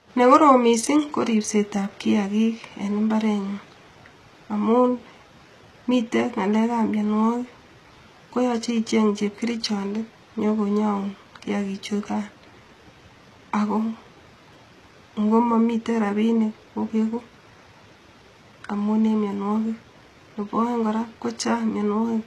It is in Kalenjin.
Ne korom missing ko ripsetab kiagiik en imbarenyun amun mitei ngalekab mianwogik koyoche icheng chepkerichondet nyokonyoun kiagiichukan ako ngomomitei rabiinik kobegu amun en mionwogik, nebo oeng kora ko chaang miaonwogik